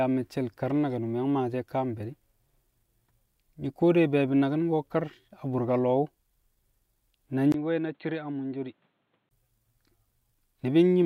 mẹcce̱l kar naki̱n mi̱ yang maashi̱ e̱ ka a mfe̱ di̱. Nyi̱ kuwo de be̱e̱bi̱ naki̱n ko̱ kar a bu̱rka- lo̱o̱ wu̱, na nyi̱ wẹ na cire a munso di̱, ni̱bi̱ nyi̱m,